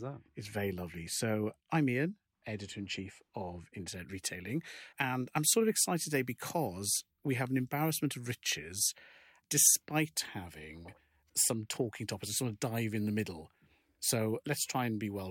that? It's very lovely. So I'm Ian, editor in chief of Internet Retailing, and I'm sort of excited today because we have an embarrassment of riches despite having some talking topics. I just want to dive in the middle. So let's try and be well